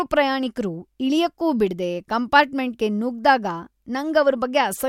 ಪ್ರಯಾಣಿಕ್ರು ಇಳಿಯಕ್ಕೂ ಬಿಡದೆ ಕಂಪಾರ್ಟ್ಮೆಂಟ್ಗೆ ನುಗ್ದಾಗ ನಂಗ್ ಅವ್ರ ಬಗ್ಗೆ